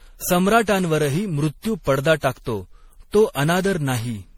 सम्राटांवरही मृत्यू पडदा टाकतो, तो अनादर नाही.